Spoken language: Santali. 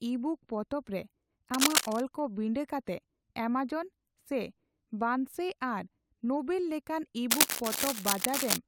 ᱤᱵᱩᱠ ᱯᱚᱛᱚᱵ ᱨᱮ ᱟᱢᱟᱜ ᱚᱞᱠᱚ ᱵᱤᱸᱰᱟᱹ ᱠᱟᱛᱮ ᱟᱢᱟᱡᱚᱱ ᱥᱮ ᱵᱟᱨᱱᱥ ᱟᱨ ᱱᱳᱵᱮᱹᱞ ᱞᱮᱠᱟᱱ ᱤᱵᱩᱠ ᱯᱚᱛᱚᱵ ᱵᱟᱡᱟᱨ ᱨᱮᱢ